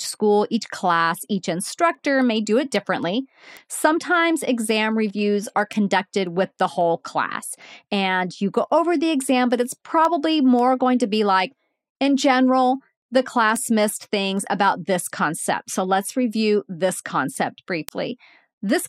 school, each class, each instructor may do it differently. Sometimes exam reviews are conducted with the whole class and you go over the exam, but it's probably more going to be like, in general, the class missed things about this concept. So let's review this concept briefly. This